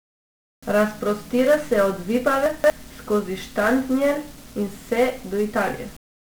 Razprostira se od Vipave, skozi Štanjel in vse do Italije.